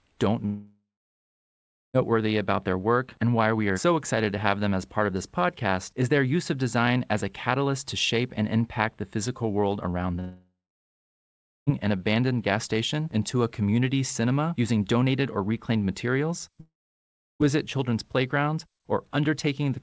don't noteworthy about their work and why we are so excited to have them as part of this podcast is their use of design as a catalyst to shape and impact the physical world around an abandoned gas station into a community cinema using donated or reclaimed materials, exquisite children's playground, or undertaking the